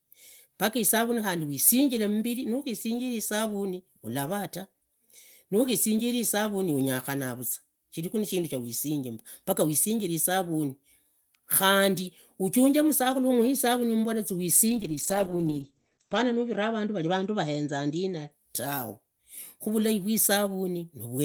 paka isavuni uwisingiree mbiri, nukhisingiree isavuni ulavaa tu, nukhisingiree isavuni unyakhanaa vuzwa kuvee na shindu shiwisingii mba, paka wisingiree isavuni. Khandi uchunge masakhulu umboole ziawisingiree isavuni ii pana nuvira imberi wavundu vandu vahenza ndina tawe, khu vulai vwisavuni nivwenovo nizinguza yezo apuno khuramu magura manyishi tawe terikha za kienyeji nijumbiz auluje urajivee narajukuu. Vushuma vukhueza zingulu zinyishi khari vana nivajenda vajendanizingulu shichira valajire shina vushuma, apana vindu vindu vuzwa tawe khunee shichiranga khuzee vatiriji khuyanzanga vushuma zaidi sana, khuyanzanga vushuma sana. Akhuyanziranga zinguza zia kienyeji zikhuezanga zingulu mumbiri shichira shugulaa ta uzaa khuaa mumurimi, zinyuza zia warakhu, shi shirakhuwa uzii ugule shina ahah, nizinguza ziozio zia wavakha khandi zieza vana zingulu zinguza ziudhekhi zia kienyeji, ziezavana zingulu khari niivemwene zikhueza zingulu neshijiranga nikhuyanza zinguza